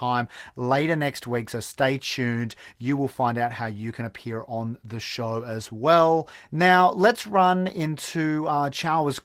time later next week. So stay tuned. You will find out how you can appear on the show as well well. Now, let's run into uh, Chawa's